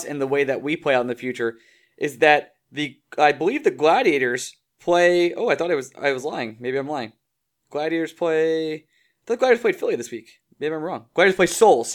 and the way that we play out in the future is that the I believe the Gladiators play. Oh, I thought I was I was lying. Maybe I'm lying. Gladiators play. I thought Gladiators played Philly this week. Maybe I'm wrong. Gladiators play Seoul.